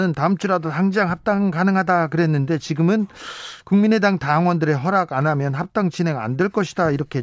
다음 주라도 당장 합당 가능하다 그랬는데 지금은 국민의당 당원들의 허락 안 하면 합당 진행 안 될 것이다 이렇게